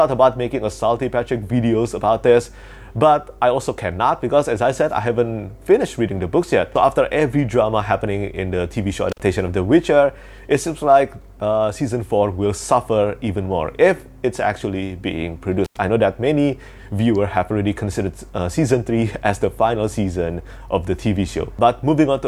thought about making a salty Petrik videos about this, but I also cannot because, as I said, I haven't finished reading the books yet. So after every drama happening in the TV show adaptation of The Witcher, it seems like uh, season 4 will suffer even more if it's actually being produced. I know that many viewers have already considered uh, season 3 as the final season of the TV show. But moving on to